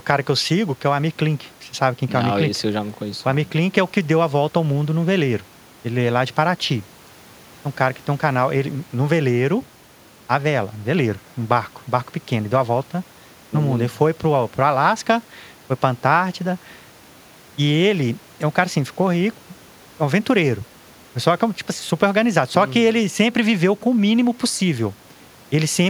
cara que eu sigo, que é o Amir Klink. Você sabe quem que é o Amir Klink? esse eu já não conheço. O Amir Klink é o que deu a volta ao mundo no veleiro. Ele é lá de Paraty. É um cara que tem um canal, ele no veleiro, a vela, veleiro, um barco, um barco pequeno, ele deu a volta no uhum. mundo. Ele uhum. foi pro, pro Alasca, foi pra Antártida. E ele é um cara assim, ficou rico, é um aventureiro. Só que é um tipo assim, super organizado. Só uhum. que ele sempre viveu com o mínimo possível ele